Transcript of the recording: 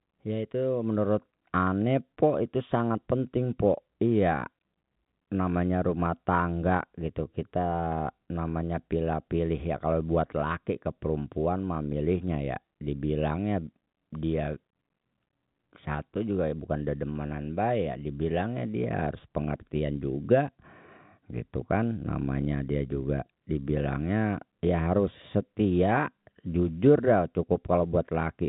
Yaitu menurut ane mpo itu sangat penting mpo iya namanya rumah tangga gitu kita namanya pila pilih ya kalau buat laki ke perempuan mah milihnya ya dibilangnya dia satu juga bukan dedemenan bae ya dibilangnya dia harus pengertian juga gitu kan namanya dia juga dibilangnya ya harus setia jujur dah cukup kalau buat laki